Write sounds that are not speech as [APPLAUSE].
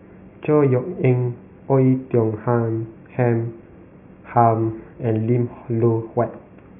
Chor Yeok Eng Oei Tiong Ham [UNINTELLIGIBLE] Ham and Lim Loh Huat